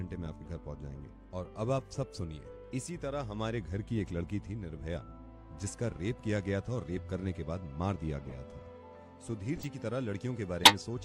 घंटे में आपके घर पहुँच जाएंगे और अब आप सब सुनिए इसी तरह हमारे घर की एक लड़की थी निर्भया जिसका रेप किया गया था और रेप करने के बाद मार दिया गया था सुधीर जी की तरह लड़कियों के बारे में सोच